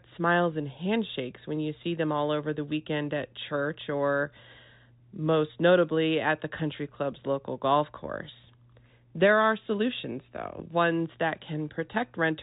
smiles and handshakes when you see them all over the weekend at church or most notably at the country club's local golf course. There are solutions, though, ones that can protect renters